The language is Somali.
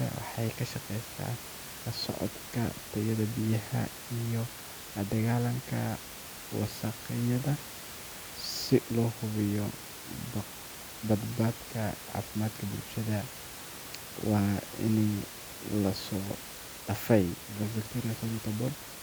waxay ka shaqeysaa la socodka tayada biyaha iyo la dagaalanka wasakheynta si loo hubiyo badqabka caafimaadka bulshada. Sanadihii la soo dhaafay, Lake Victoria South Water Board.